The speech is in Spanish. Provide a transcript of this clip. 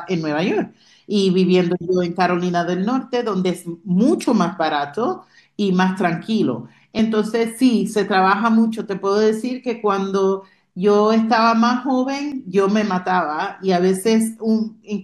en Nueva York y viviendo yo en Carolina del Norte, donde es mucho más barato y más tranquilo. Entonces, sí, se trabaja mucho. Te puedo decir que cuando yo estaba más joven, yo me mataba y a veces un-